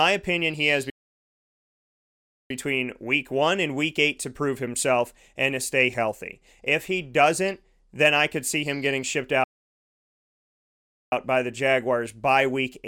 my opinion, he has between week one and week eight to prove himself and to stay healthy. If he doesn't, then I could see him getting shipped out by the Jaguars by week